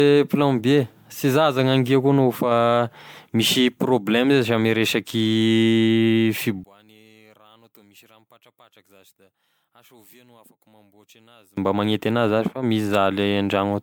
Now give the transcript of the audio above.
plombie, sy za zany gn'angiako agnao fa misy prôblemo zany zash ame resaky fiboahane ragno atoa misy ragno mipatrapatraky zash da asa ovia agnao afaky mamboatry anazy mba magnety anazy zash fa mizaly iahy andragno